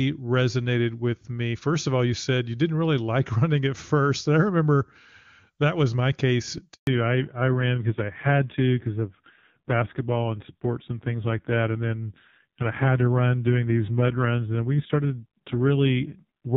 resonated with me. First of all, you said you didn't really like running at first. And I remember that was my case too. I, I ran because I had to because of basketball and sports and things like that. And then, and I had to run doing these mud runs. And we started to really